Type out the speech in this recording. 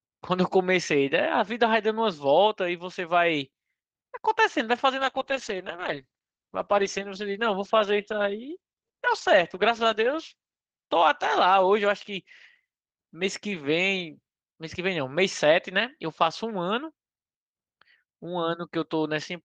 Quando eu comecei, né? A vida vai dando umas voltas e você vai acontecendo, vai fazendo acontecer, né, velho? Vai aparecendo, você diz, não, vou fazer isso aí. Deu certo, graças a Deus, tô até lá. Hoje eu acho que mês que vem, mês que vem não, mês 7, né? Eu faço um ano, um ano que eu tô nessa